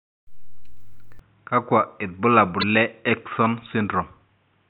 Kakwa ibulabul le Akesson syndrome?